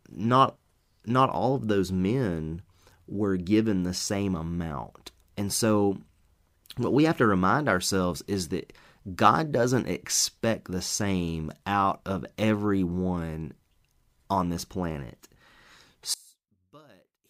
not not all of those men were given the same amount. And so, what we have to remind ourselves is that God doesn't expect the same out of everyone on this planet. But